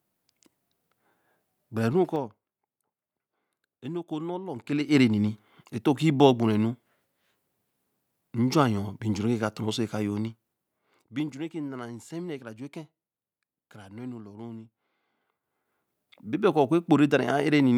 gbere ru ku enu ru nn̄o lor ke leē ere nn̄i eto ki bor gbon re nu-nj̄u yoō bere ka ton ra se ka yoo wa nni, bi nj̄u reki nn̄a ra se wü nn̄a ekara j̄u ke kara nn̄o nu lor wa n̄ni, bebe ku oku eko re dor re ēar ēe re n̄ni,